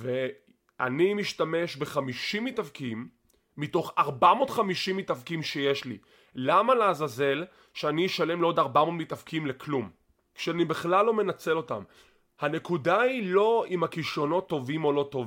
ואני משתמש ב-50 מתאבקים מתוך 450 מתאבקים שיש לי למה לעזאזל שאני אשלם לעוד 400 מתאבקים לכלום? כשאני בכלל לא מנצל אותם הנקודה היא לא אם הכישרונות טובים או לא